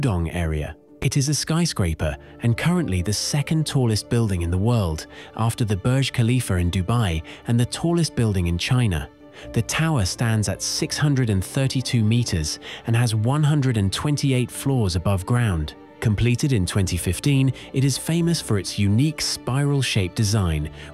Pudong area. It is a skyscraper and currently the second tallest building in the world, after the Burj Khalifa in Dubai and the tallest building in China. The tower stands at 632 meters and has 128 floors above ground. Completed in 2015, it is famous for its unique spiral-shaped design,